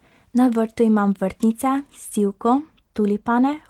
Na vrtu imam vrtnice, sivko, tulipane,